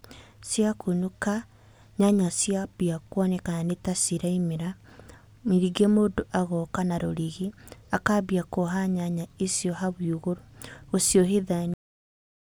cia kunũka nyanya ciambia kuonekana nĩ ta ciraumĩra ningĩ mũndũ agoka na rũrigi akambia kuoha nyanya icio hau igũrũ gũciũhithania